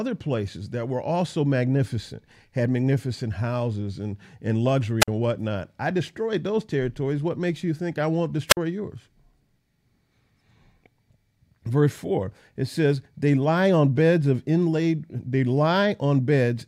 other places that were also magnificent, had magnificent houses and, and luxury and whatnot. I destroyed those territories. What makes you think I won't destroy yours? Verse 4, it says, they lie on beds of inlaid, they lie on beds